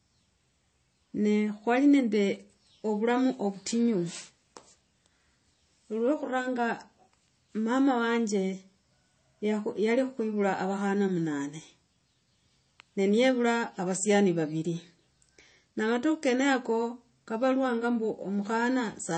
Ne khwali nedne ovulamu ovutinyu. Lwo khuranga mama wanje yakho, yalikhwivula avakhana munane na niyevula asasiania vaviri. Na amatukhu kenako kavalwanga ombu omukhana